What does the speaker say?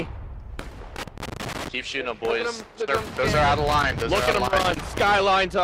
Keep shooting them, boys. Them, those are out of line. Those Look at them run. Skyline